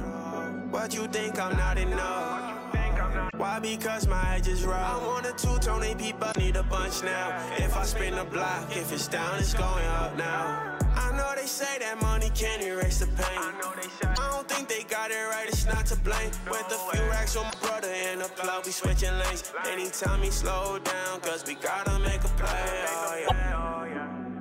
what you think I'm not enough? Why? Because my edges rough. raw. I want a two-tone AP bust need a bunch now. If I spin the block, if it's down, it's going up now. I know they say that money can't erase the pain. I know they say. I don't think they got it right, it's not to blame. No With a few way. racks on brother and a plug, we switching lanes. Anytime he slow down, cause we gotta make a play. Oh yeah. Oh, yeah.